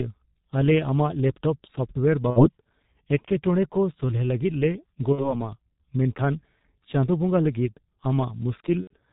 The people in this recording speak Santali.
ᱟᱞᱮ ᱟᱢᱟᱜ ᱞᱮᱯᱴᱳᱯᱴ ᱥᱚᱯᱷᱴᱳᱣᱮᱨ ᱵᱟᱵᱚᱫ ᱮᱴᱠᱮᱴᱚᱲᱮ ᱠᱚ ᱥᱚᱞᱦᱮ ᱞᱟᱹᱜᱤᱫ ᱞᱮ ᱜᱚᱲᱚ ᱟᱢᱟ, ᱢᱮᱱᱠᱷᱟᱱ ᱪᱟᱸᱰᱚ ᱵᱚᱸᱜᱟ ᱞᱟᱹᱜᱤᱫ ᱟᱢᱟᱜ ᱢᱩᱥᱠᱤᱞ